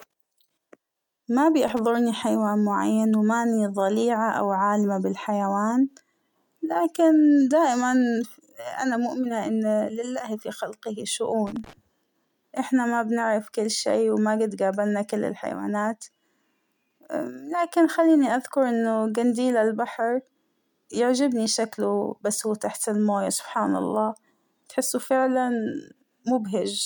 ما بيحضرنى حيوان معين ومأنى ضليعة أو عالمة بالحيوان ، لكن دائماً فاا- أنا مؤمنه إن لله فى خلقة شؤون ،إحنا ما بنعرف كل شى وما جيت قابلنا كل الحيوانات ، ام- لكن خلينى أذكر إنه جنديل البحر يعجبنى شكله بس وهو تحت الماى تحسه فعلاً مبهج.